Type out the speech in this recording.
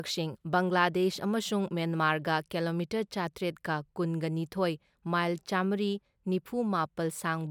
ꯕꯪꯒ꯭ꯂꯥꯗꯦꯁ ꯑꯃꯁꯨꯡ ꯃ꯭ꯌꯥꯟꯃꯥꯔꯒ ꯀꯤꯂꯣꯃꯤꯇꯔ ꯆꯥꯇ꯭ꯔꯦꯠꯀ ꯀꯨꯟꯒꯅꯤꯊꯣꯢ, ꯃꯥꯏꯜ ꯆꯥꯝꯃ꯭ꯔꯤꯒ ꯅꯤꯐꯨꯃꯥꯄꯜ ꯁꯥꯡꯕ